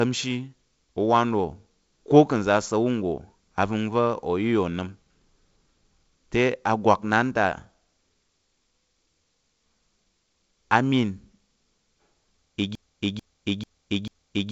nka̱mshi owan wò ko ka̱ nza̱ asa̱l awu nggo avəngva̱ o iya o nəm. Te agwaknan ta a mean oga